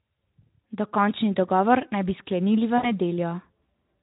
Dokončni dogovor naj bi sklenili v nedeljo.